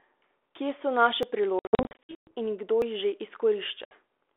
Kje so naše priložnosti in kdo jih že izkorišča?